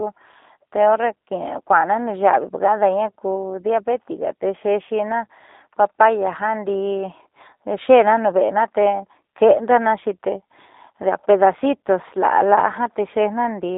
te horre kua'ana nuuxa'avi porque ada'aña ku diabética tee xe'exina papaya jandii xe'ena nuun ve'ena tee ke'endenaxi tee de a pedacitos la'a la'a ja tee xe'ena ndii